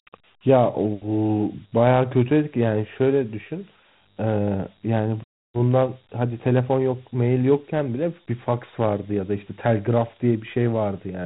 Ya o bu bayağı kötü etki yani şöyle düşün Eee, yani bundan hadi telefon yok mail yokken bile bir faks vardı ya da işte telgraf diye bir şey vardı